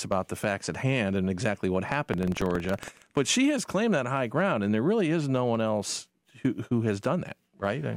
about the facts at hand and exactly what happened in Georgia, but she has claimed that high ground, and there really is no one else who, who has done that, right?